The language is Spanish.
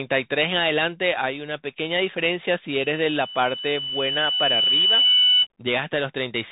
33 en adelante hay una pequeña diferencia si eres de la parte buena para arriba, llegas hasta los treinta treinta y